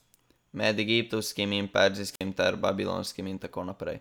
Med egiptovskim in perzijskim ter babilonskim in tako naprej.